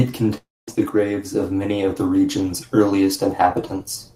It contains the graves of many of the region's earliest inhabitants.